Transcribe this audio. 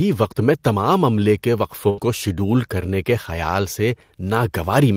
ہی وقت میں تمام عملے کے وقفوں کو شیڈول کرنے کے خیال سے ناگواری